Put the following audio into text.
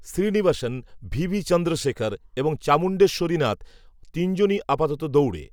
Srinivasan, VB Chandrasekhar, এবং চামুণ্ডেশ্বরীনাথ, তিনজনই, আপাতত দৌড়ে